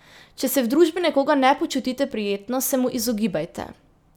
Če se v družbi nekoga ne počutite prijetno, se mu izogibajte.